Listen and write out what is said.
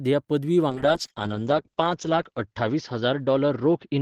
ह्या पदवी वांगडाच आनंदाक पांच लाख अठ्ठावीस हजार डॉलर रोख